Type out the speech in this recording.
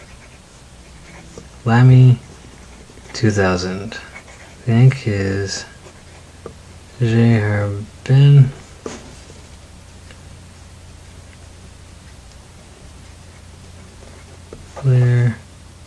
Lamy 2000. The ink is they have been clear